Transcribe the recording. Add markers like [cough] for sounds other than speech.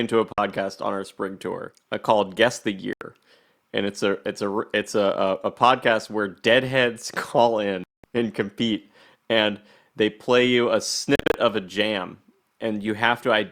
into a podcast on our spring tour uh, called "Guess the Year," and it's a it's a it's a, a, a podcast where deadheads [laughs] call in and compete, and they play you a snippet of a jam, and you have to